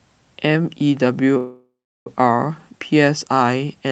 M E W R P S I